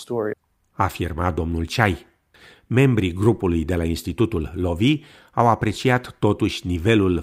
story. A afirmat domnul Chai. membrii grupului de la Institutul Lovi au apreciat totuși nivelul